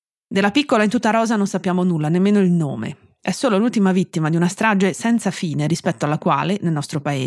Della piccola in tutta rosa non sappiamo nulla, nemmeno il nome. È solo l'ultima vittima di una strage senza fine rispetto alla quale, nel nostro